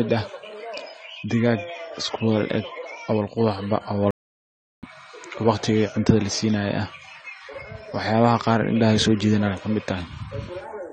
ah digag isku wala eg oo wala waqtigi cuntada lasiinaye eh waxayabaha qaar indahaha soo jidanaya aya kamid ah.